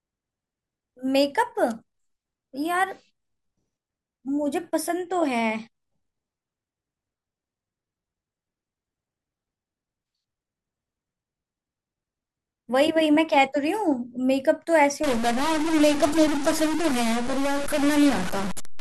makeup यार मुझे पसंद तो है वही वही मैं कह तो रही हूँ मेकअप तो ऐसे होता था मतलब मेकअप मुझे पसंद तो है पर यार करना नहीं आता